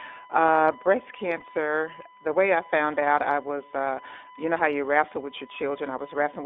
Uh, breast cancer, the way I found out, I was, uh, you know how you wrestle with your children. I was wrestling